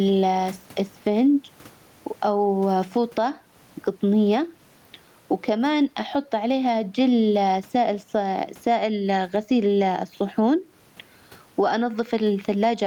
ال إسفنج أو فوطة جطنية، وكمان أحط عليها جل سائل- سائل غسيل الصحون وأنظف الثلاجة